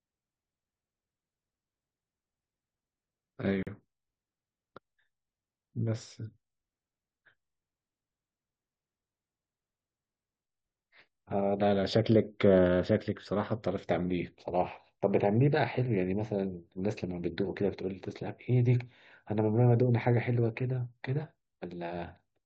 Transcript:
ايوه بس آه لا لا شكلك آه شكلك بصراحة بتعرف تعمليه بصراحة طب بتعمليه بقى حلو يعني مثلا الناس لما بتدوقه كده بتقول تسلم ايدك انا عمري ما دقنا حاجة حلوة كده كده ولا